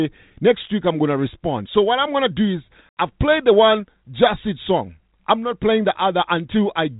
Next week, I'm going to respond. So, what I'm going to do is, I've played the one Jasid song. I'm not playing the other until I